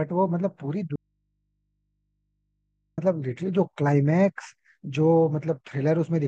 but वो मतलब पूरी मतलब लिटरली जो क्लाइमैक्स जो मतलब थ्रिलर उसमें